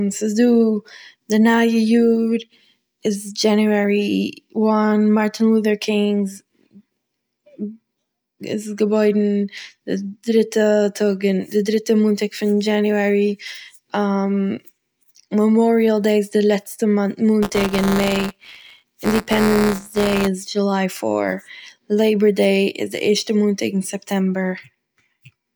ס'איז דא: די נייע יאר איז דזשאניוערי וואן, מארטין לוט'ער קינג'ס, ער איז געבוירן די דריטע טאג- די דריטע מאנטאג פון דזשאניוערי. מעמאריעל דעי איז די לעצטע מאנטאג אין מעי, אינדיפענדענס דעי איז דזשוליי פאור. לעיבאר דעי איז די ערשטע מאנטאג אין סעפטעמבער.